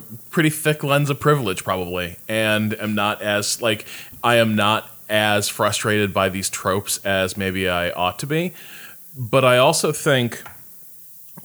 pretty thick lens of privilege, probably, and am not as like I am not as frustrated by these tropes as maybe I ought to be. But I also think